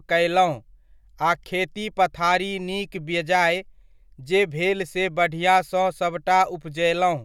कयलहुॅं, आ खेती पथारी, नीक बेजाए जे भेल से बढ़िऑं सॅं सबटा उपजएलहुॅं।